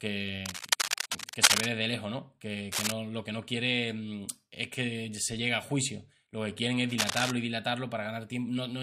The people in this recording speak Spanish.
que, que se ve desde lejos, ¿no? Que, no, lo que no quiere mm, es que se llegue a juicio. Lo que quieren es dilatarlo y dilatarlo para ganar tiempo. No, no